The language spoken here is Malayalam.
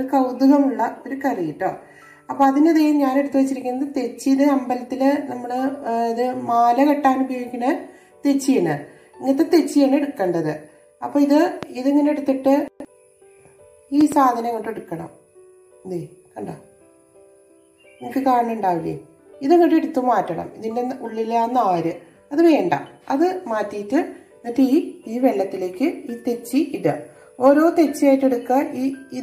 ഒരു കൗതുകമുള്ള ഒരു കറി കേട്ടോ അപ്പോൾ അതിനിടയിൽ ഞാൻ എടുത്തു വെച്ചിരിക്കുന്നത് തെച്ചിയുടെ അമ്പലത്തില് നമ്മൾ ഇത് മാല കെട്ടാൻ ഉപയോഗിക്കുന്ന തെച്ചിയാണ് ഇങ്ങനത്തെ തെച്ചിയാണ് എടുക്കേണ്ടത് അപ്പോൾ ഇത് ഇതിങ്ങനെ എടുത്തിട്ട് ഈ സാധനം ഇങ്ങോട്ട് എടുക്കണം ഇതേ കണ്ട നിങ്ങൾക്ക് കാണുന്നുണ്ടാവില്ലേ ഇതിങ്ങോട്ട് എടുത്ത് മാറ്റണം ഇതിൻ്റെ ഉള്ളിലെ ആ നാര് അത് വേണ്ട അത് മാറ്റിയിട്ട് എന്നിട്ട് ഈ ഈ വെള്ളത്തിലേക്ക് ഈ തെച്ചി ഇടുക ഓരോ തെച്ചിയായിട്ട് എടുക്കുക ഈ